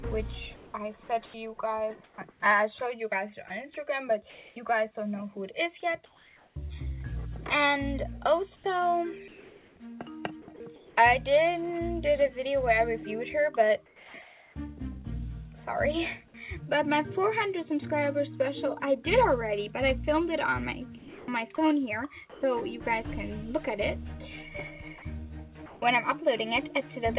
which I said to you guys, I showed you guys on Instagram, but you guys don't know who it is yet. And also, I did did a video where I reviewed her, but sorry. But my 400 subscriber special, I did already, but I filmed it on my on my phone here, so you guys can look at it when I'm uploading it the today.